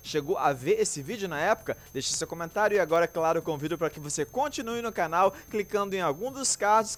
chegou a ver esse vídeo na época? Deixe seu comentário e agora, claro, convido para que você continue no canal clicando em algum dos cards